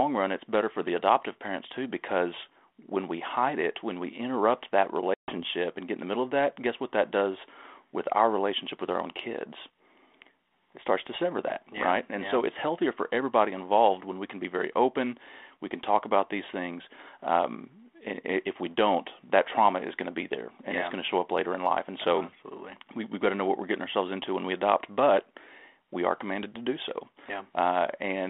long run, it's better for the adoptive parents too because when we hide it, when we interrupt that relationship and get in the middle of that, guess what that does with our relationship with our own kids? It starts to sever that, yeah, right? And yeah. so it's healthier for everybody involved when we can be very open, we can talk about these things, um, if we don't, that trauma is going to be there and yeah. it's going to show up later in life. And so, absolutely, we, have got to know what we're getting ourselves into when we adopt, but we are commanded to do so. Yeah. Uh, and